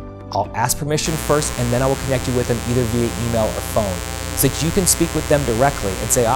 I'll ask permission first and then I will connect you with them either via email or phone so that you can speak with them directly and say, all